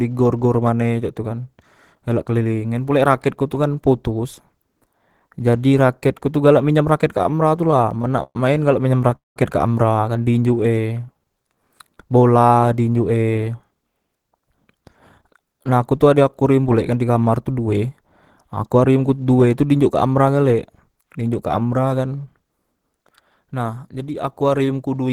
di gor gor mane cak tu kan galak keleleng ngen pulek raketku tu kan potos jadi raket ku tu galak minjam raket kak amra tula men nak maen galak minjam raket kak amra kan di njuk e bola di njuk e nah kutu ade akuarium pulek kan di kamar tu due akuarium ku due tu di njuk kak amra galek dinjuk kak amra kan nah jadi akuariumku du